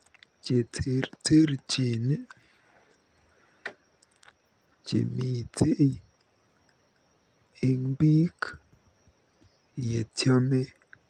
cheterterchin chemite eng biik yetiame